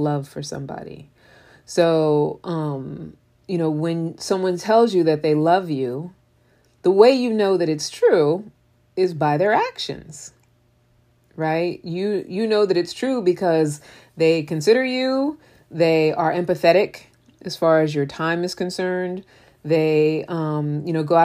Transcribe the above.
love for somebody. So, um, you know, when someone tells you that they love you, the way you know that it's true is by their actions. Right? You you know that it's true because they consider you, they are empathetic as far as your time is concerned. They um, you know, go out